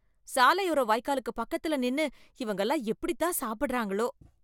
சாலையோர வாய்க்காலுக்கு பக்கத்துல நின்னு இவங்க எல்லாம் எப்படித்தான் சாப்பிடறாங்களோ.